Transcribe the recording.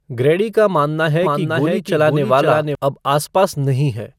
Grady का मानना है कि गोली चलाने वाला अब आसपास नहीं है।